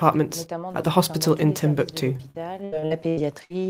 departments at the hospital in Timbuktu. La pédiatrie,